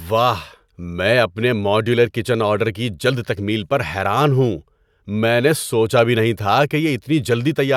واہ! میں اپنے ماڈیولر کچن آرڈر کی جلد تکمیل پر حیران ہوں۔ میں نے سوچا بھی نہیں تھا کہ یہ اتنی جلدی تیار